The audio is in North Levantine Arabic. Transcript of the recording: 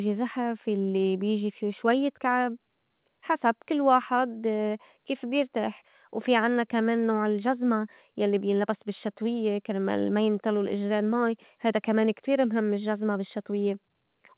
زحف، في الّي بيجي في شويّة كعب حسب كل واحد كيف بيرتاح، وفي عنّا كمان نوع الجزمة يلّي بينلبس بالشتويّة كرمال ما ينتلو الأجرين مي هيدا كمان كتير مْهم الجزمة بالشتويّة،